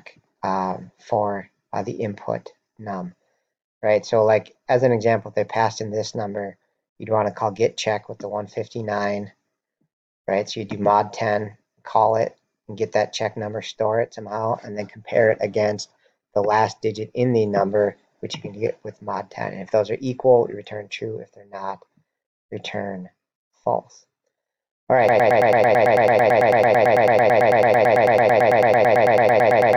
um, for uh, the input num, right? So like as an example, if they passed in this number, you'd want to call get check with the 159, right? So you do mod 10, call it and get that check number, store it somehow, and then compare it against the last digit in the number, which you can get with mod 10. And if those are equal, return true. If they're not, return false. All right,